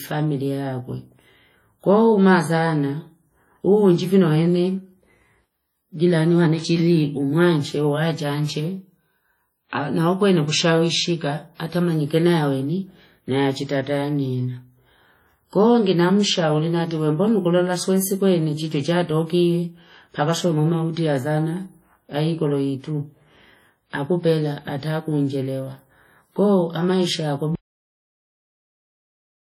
familia kwe. Kwa uma zana, uu njifino hende, jilani wane chili, umwanche, uwajanche, na ukwene bushawe shika, atama njikena yaweni, na ajitata yane yena. Kwa unginamusha, ulinaduwe, mbomu kulola swensi kwenye njitujadoki, pabaswa mboma utia zana, waikolo itu, akupela, atakuunjelewa. Koo, amaisha yako, mina